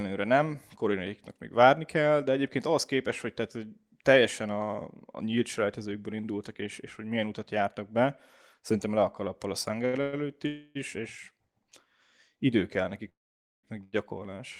egyenlőre nem, Korinéknak még várni kell, de egyébként az képes, hogy tehát hogy teljesen a, a nyílt selejtezőkből indultak, és, és hogy milyen utat jártak be, szerintem le a kalappal a Sanger előtt is, és idő kell nekik, meg gyakorlás,